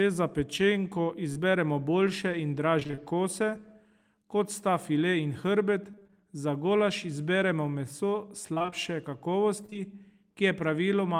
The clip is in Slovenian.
za pečenko izberemo boljše in dražje kose, kot sta file in hrbet, za golaž izberemo meso slabše kakovosti, ki je praviloma